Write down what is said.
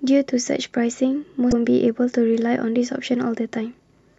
due to surge pricing most won't be able to rely on this option all the time